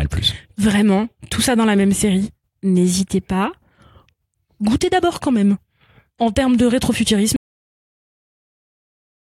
le plus. Vraiment, tout ça dans la même série. N'hésitez pas. Goûtez d'abord quand même. En termes de rétrofuturisme,